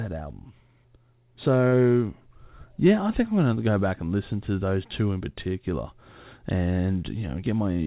that album. So, yeah, I think I'm going to go back and listen to those two in particular. And, you know, get my